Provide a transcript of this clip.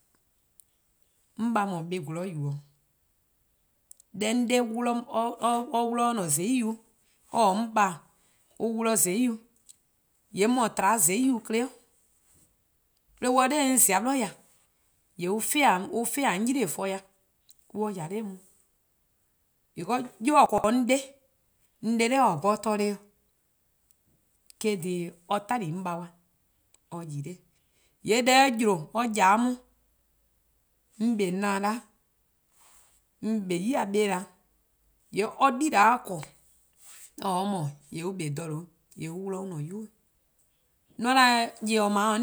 'o, deh 'on 'de 'wlu-a or-a'a: :zai' yu, or-: 'on :baa'-: on 'wluh :zai'-yu: :yee' 'mor tba 'o :zai' yu 'de-dih. 'De on 'ye-a 'on 'nor :zia' 'bli: ya, :yee' on 'fean'-dih 'on 'yli-eh for-dih 'de on :ya 'de 'on. Because 'yu :or :korn-a 'on 'de, 'on 'de 'da 'torle' 'bhorn eh-: 'korn dhih or 'tali: 'on :baa' dih 'de or yi 'noror'. :yee' deh or 'yle-a 'de :or 'ya 'de 'on, 'on kpa 'o :na 'da, 'on 'kpa 'o 'yi beh 'da, :yee' or-: yibeor: or :korn-a or :ne or mor-: :yee' 'on 'kpa :dha :due' :yee' on 'wluh :an-' 'nynuu: 'weh. :mor 'on